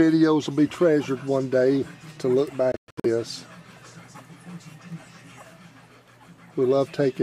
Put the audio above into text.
videos will be treasured one day to look back at this. We love taking